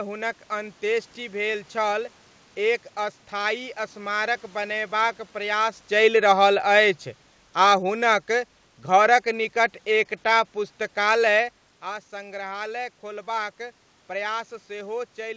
हुनक अन्त्येष्टि भेल छल एक स्थायी स्मारक बनयबाक प्रयास चलि रहल अछि आ हुनक घरक निकट एक टा पुस्तकालय आ सङ्ग्रहालय खोलबाक प्रयास सेहो चलि